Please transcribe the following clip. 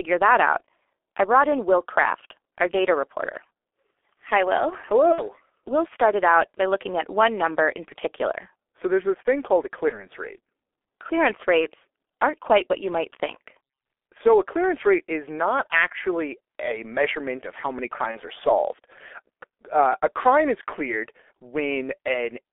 figure that out, I brought in Will Craft, our data reporter. Hi, Will. Hello. Will started out by looking at one number in particular. So there's this thing called a clearance rate. Clearance rates aren't quite what you might think. So a clearance rate is not actually a measurement of how many crimes are solved uh, a crime is cleared when an